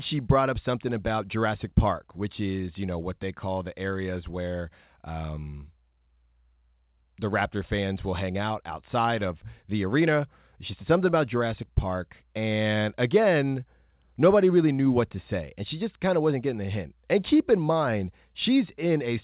she brought up something about Jurassic Park, which is, you know, what they call the areas where um, the Raptor fans will hang out outside of the arena. She said something about Jurassic Park. And again, nobody really knew what to say. And she just kind of wasn't getting the hint. And keep in mind, she's in a